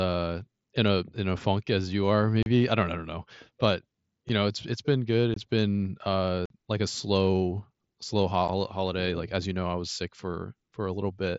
uh in a in a funk as you are maybe I don't I don't know but you know it's it's been good it's been uh like a slow slow hol- holiday like as you know I was sick for for a little bit